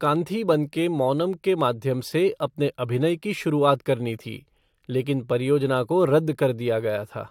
कांथीबन के मौनम के माध्यम से अपने अभिनय की शुरुआत करनी थी, लेकिन परियोजना को रद्द कर दिया गया।